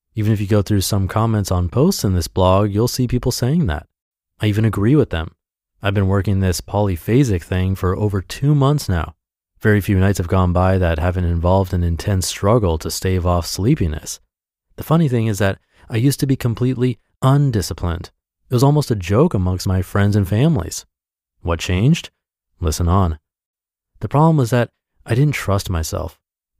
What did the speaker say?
Even if you go through some comments on posts in this blog, you'll see people saying that. I even agree with them. I've been working this polyphasic thing for over two months now. Very few nights have gone by that haven't involved an intense struggle to stave off sleepiness. The funny thing is that I used to be completely undisciplined. It was almost a joke amongst my friends and families. What changed? Listen on. The problem was that I didn't trust myself.